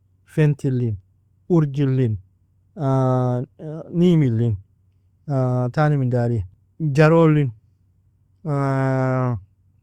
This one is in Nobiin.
fenti lin, urgi lin, nimi lin, Tani min dari gero lin.